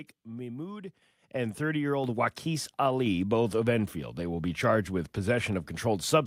Mahmood and 30 year old Waqis Ali, both of Enfield. They will be charged with possession of controlled